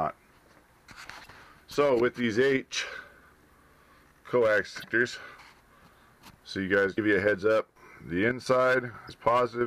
not so with these H coax connectors so you guys give you a heads up the inside is positive